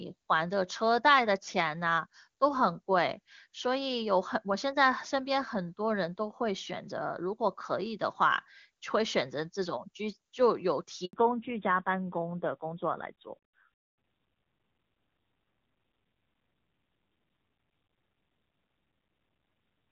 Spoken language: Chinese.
还的车贷的钱呐、都很贵。所以有很，我现在身边很多人都会选择，如果可以的话，会选择这种居，就有提供居家办公的工作来做。